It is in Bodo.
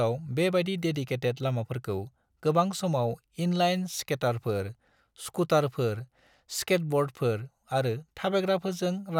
बेबायदि देदिकेटेद लामाफोरखौ गोबां समाव इन-लाइन स्केटारफोर, स्कुटारफोर, स्केटब'र्डफोर आरो थाबायग्राफोरजों